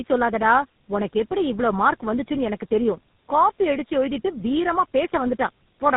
சொல்லாதடா.... ஒனக்கு எப்டி இவ்ளோ மார்க் வந்துச்சுன்னு எனக்கு தெரியும். காப்பியடிச்சு எழுதிட்டு வீரமா பேச வந்துட்டான். போடா